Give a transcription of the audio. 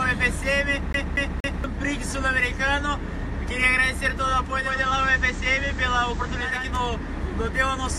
UFSM Prix Sul-Americano. Queria agradecer todo o apoio da UFSM pela oportunidade que nos, deu a nós